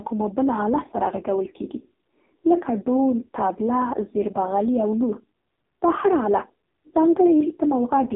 کومه بله آله سره غږول کېږي، لکه ډول، تبله، زېر بغلي او نور. دا هره آله ځانګړی ریتم او غږ